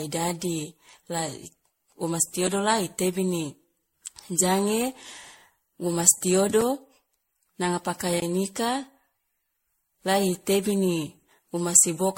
i dadi la- wo masi tiodo la i tebini, jange wo masi tiodo nanga pakaian ika la i tebini, wo masi bokala